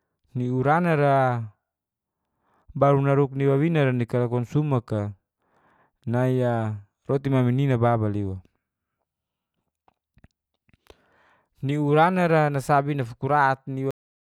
niwarana ra baru na naruk ni wawina ra ni kalakuan sumak a nai a roti mami nina baba liwa. niwarana ra nasabi nafakurat ni